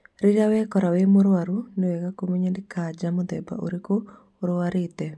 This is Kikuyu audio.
Rĩrĩa wekora wĩ mũrwaru nĩ wega kũmenya nĩ kanja mũthemba ũrĩkũ ũrwarĩte